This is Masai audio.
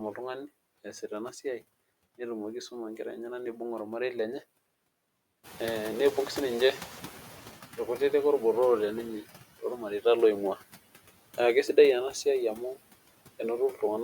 neibung' sii ninche ilkutitik olbotorok teninye .toolmareita loingua. keisidai ena siai amu, enoto iltunganak